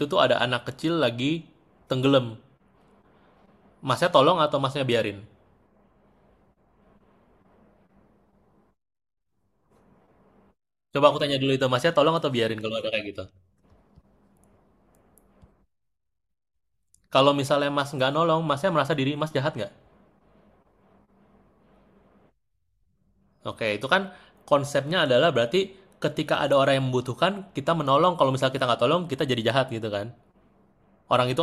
tuh ada anak kecil lagi tenggelam Masnya tolong atau Masnya biarin? Coba aku tanya dulu itu, Masnya tolong atau biarin kalau ada kayak gitu? Kalau misalnya Mas nggak nolong, Masnya merasa diri Mas jahat nggak? Oke, itu kan konsepnya adalah berarti ketika ada orang yang membutuhkan, kita menolong, kalau misalnya kita nggak tolong, kita jadi jahat gitu kan. Orang itu